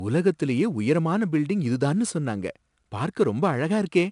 உலகத்துலயே உயரமான பில்டிங் இது தான்னு சொன்னாங்க. பார்க்க ரொம்ப அழகா இருக்கே!